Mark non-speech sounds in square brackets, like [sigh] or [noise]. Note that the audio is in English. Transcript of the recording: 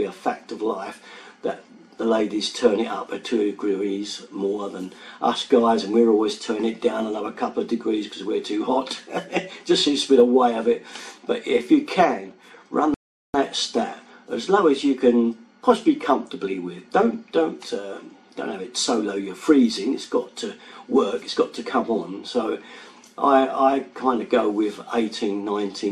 be a fact of life that the ladies turn it up a two degrees more than us guys and we're always turning it down another couple of degrees because we're too hot [laughs] just seems to be the way of it but if you can run that stat as low as you can possibly comfortably with don't don't uh, don't have it so low you're freezing it's got to work it's got to come on so I, I kind of go with 18, 19